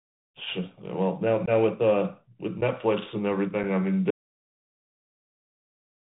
Sh- Well, now now with uh with Netflix and everything, I mean binging